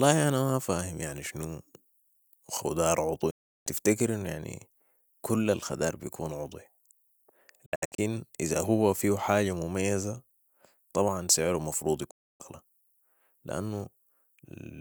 والله انا ما فهم يعني شنو خدار عضوي تفتكر انو يعني كل الخضار بيكون عضوي لكن اذا هو فيو حاجة مميزة طبعا سعرو مفروض بيكون اغلى ، لانو